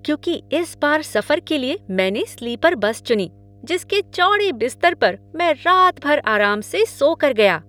क्योंकि इस बार सफर के लिए मैंने स्लीपर बस चुनी जिसके चौड़े बिस्तर पर मैं रात भर आराम से सो कर गया।